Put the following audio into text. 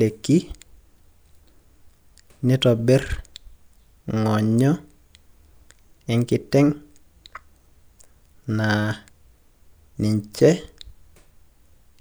neitobir ing'onyo enkiteng' naa ninche